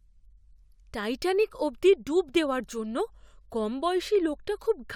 Titanic অবধি ডুব দেওয়ার জন্য কমবয়সী লোকটা খুব